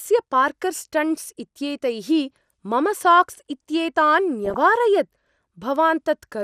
Parker stunts इत्येतैः मम socks इत्येतान् न्यवारयत्, भवान्